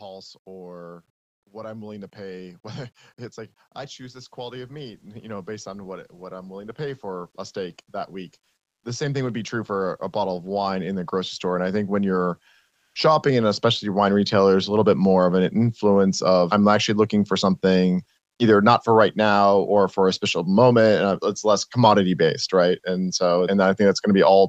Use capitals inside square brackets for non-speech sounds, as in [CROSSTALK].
impulse or what I'm willing to pay. [LAUGHS] Whether it's like I choose this quality of meat, you know, based on what what I'm willing to pay for a steak that week. The same thing would be true for a bottle of wine in the grocery store. And I think when you're shopping and especially wine retailers, a little bit more of an influence of I'm actually looking for something either not for right now or for a special moment. And uh, it's less commodity based, right? And so, and I think that's going to be all